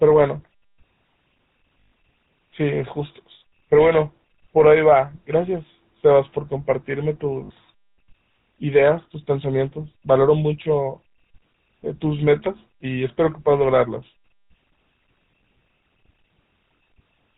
Pero bueno, sí, es justos. Pero bueno, por ahí va. Gracias, Sebas, por compartirme tus ideas, tus pensamientos. Valoro mucho, eh, tus metas y espero que puedas lograrlas.